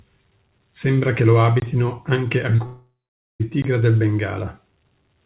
Sembra che lo abitino anche alcuni di tigre del Bengala.